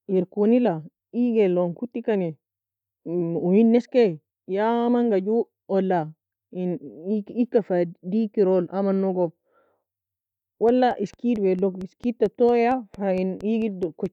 Irki uunila iygealon kuttikani, uu uin eskei, ya amnga ju olla in iyge iygka fa deakierole amanogo, wala iskeedwea logo, iskeedta touya fa in iygin do